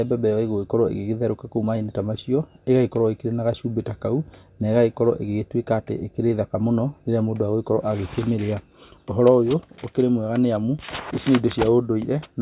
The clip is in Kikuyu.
mbembe ĩyo ĩgũgĩkorũo ĩgĩgĩtherũka kũu maaĩinĩ ta macio ĩgagĩkorũo ĩkĩrĩ na gacumbĩ ta kaũ na ĩgagĩkorũo ĩgĩtuĩka atĩ ĩkĩrĩ thaka mũno rĩrĩa mũndũ agũgĩkorũo agĩkĩmĩrĩa. Ũhoro ũyũ, ũkĩrĩ mwega nĩ amu, ici nĩ indo cia ũndũire na